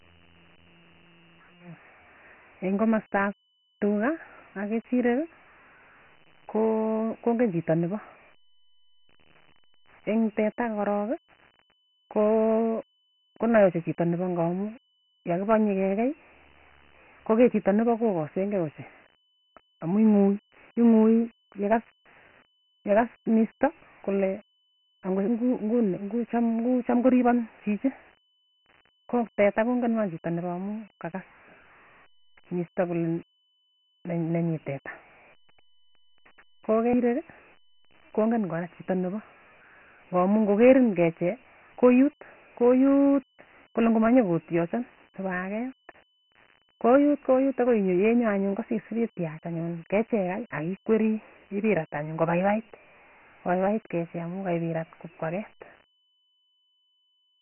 eng' kimastap tuka ak kechirek. ko kongen chito nepo, eng' teta korok, ko konae ochei chito nepo ng'amu yakipanye kekeeik, kokee chito nepo koo kokaseng'e ochei, amu ing'ui, ing'ui yekas yekas misto, kole ang'o ng'u ng'u ng'u cham ng'u cham koripon chichi, kok teta kong'en iman chito nepa amu kakas misto kole ne- nenyi teta, ko kenriek, kongen kora chito nepo, ng'amu kokerin keche, koyuut, koyuut kole ng'omanyokotyachan ipaa akeet, ko yuut ko yuut akoi inyo, yenyo anyun ko siis, ipityach anyun, kechee kai, akikweri ipirat anyun kopaipait, kopaipait anyun keche amu kaipirat ipkwaket.